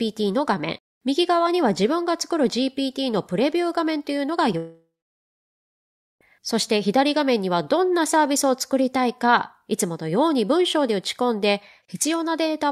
GPT の画面、右側には自分が作る GPT のプレビュー画面というのが横そして左画面にはどんなサービスを作りたいか、いつものように文章で打ち込んで、必要なデータ